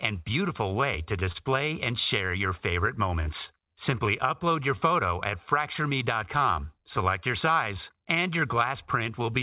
and beautiful way to display and share your favorite moments. Simply upload your photo at fractureme.com, select your size, and your glass print will be